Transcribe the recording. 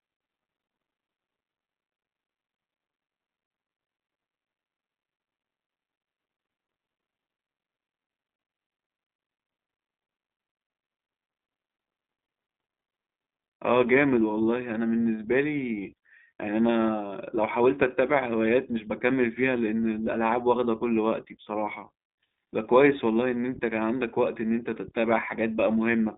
اه جامد والله انا بالنسبة لي يعني انا لو حاولت اتبع هوايات مش بكمل فيها لان الالعاب واخدة كل وقتي بصراحة ده كويس والله ان انت كان عندك وقت ان انت تتبع حاجات بقى مهمة